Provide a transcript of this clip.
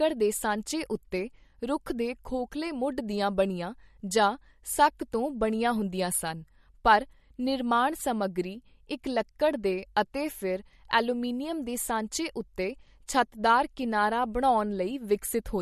ਦੇ ਸਾਂਚੇ' ਉੱਤੇ ਰੁੱਖ ਦੇ ਖੋਖਲੇ ਮੁੱਢ ਦੀਆਂ ਬਣੀਆਂ ਜਾਂ ਸੱਕ ਤੋਂ ਬਣੀਆਂ ਹੁੰਦੀਆਂ ਸਨ, ਪਰ ਨਿਰਮਾਣ ਸਮੱਗਰੀ ਇੱਕ ਲੱਕੜ ਦੇ ਅਤੇ ਫਿਰ ਐਲੂਮੀਨੀਅਮ ਦੇ ਸਾਂਚੇ ਉੱਤੇ ਛੱਤਦਾਰ ਕਿਨਾਰਾ ਬਣਾਉਣ ਲਈ ਵਿਕਸਤ